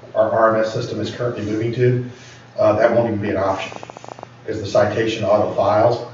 our RMS system is currently moving to, uh, that won't even be an option because the citation auto files